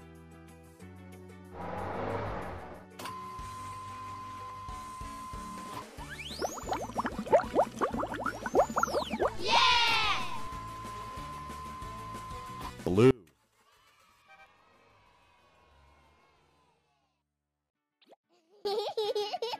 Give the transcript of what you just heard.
blue.